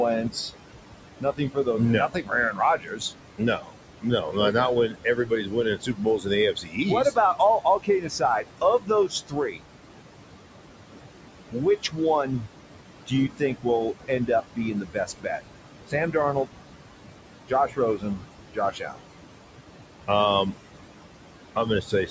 Wentz, nothing for those, no. nothing for Aaron Rodgers. No, no, no, not when everybody's winning Super Bowls in the AFC East. What about all, all kidding aside, of those three, which one do you think will end up being the best bet? Sam Darnold, Josh Rosen, Josh Allen. Um, I'm going to say